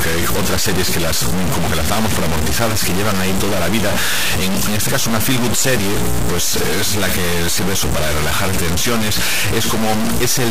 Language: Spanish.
hay otras series que las, mm, como que las dábamos por amortizadas, que llevan ahí toda la vida. En, este caso, una feel good serie, pues es la que sirve eso para relajar tensiones. Es como ese